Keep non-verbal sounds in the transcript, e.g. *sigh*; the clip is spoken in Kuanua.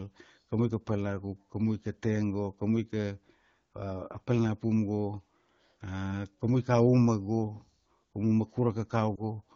kamuika pal na ku, kamuika teng go. kamuika pal na pum go, *hesitation* kamuika uma go, kamu makurakakau go,